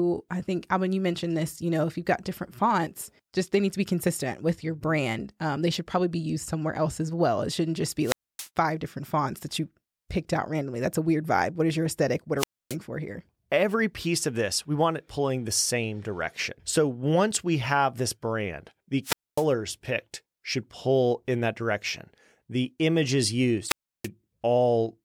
I think, Alban, you mentioned this, you know, if you've got different fonts, just they need to be consistent with your brand. Um, they should probably be used somewhere else as well. It shouldn't just be five different fonts that you picked out randomly. That's a weird vibe. What is your aesthetic? What for here? every piece of this, we want it pulling the same direction. So once we have this brand, the colors picked should pull in that direction. The images used all